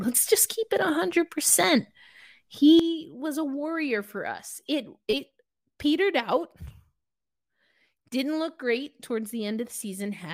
Let's just keep it 100%. He was a warrior for us. It it petered out didn't look great towards the end of the season, had